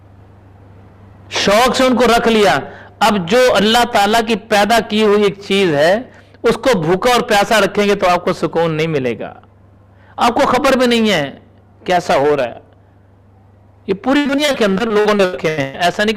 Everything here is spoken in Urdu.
شوق سے ان کو رکھ لیا اب جو اللہ تعالی کی پیدا کی ہوئی ایک چیز ہے اس کو بھوکا اور پیاسا رکھیں گے تو آپ کو سکون نہیں ملے گا آپ کو خبر بھی نہیں ہے کیسا ہو رہا ہے یہ پوری دنیا کے اندر لوگوں نے رکھے ہوئے ہیں ایسا نہیں